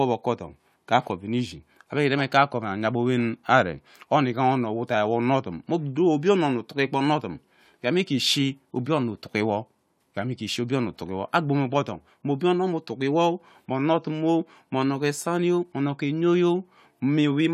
ogbog ke odonng kaeke oven ishi ebe ireme kaeke oven enye aboree ono ighaha ono we udaiwo onodum thu obie ono unu tigi kpaa onodum ighaha ike ishi obie ono utigi wo igham ike ishi obie utitigi agbong kpe odong me obie ono me utigi wo, mo onodum me utigi wo, ono gee sani iyo, ono gee onyoyo mme we